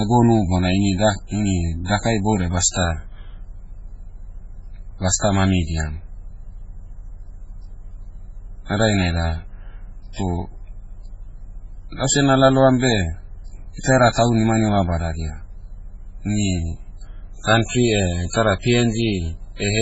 hegonu bona ini dak- ini daka iboudai basta- basta mamidiam. Na dainai da, toh, lause nalaloam beh, ita eda taunimanima badadia. Ni, kantri tada png,